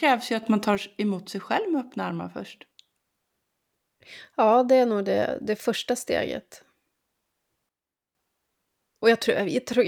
krävs ju att man tar emot sig själv med öppna armar först. Ja, det är nog det, det första steget. Och jag tror, jag, tror,